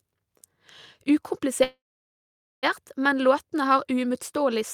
Ukomplisert, men låtene har uimotståelig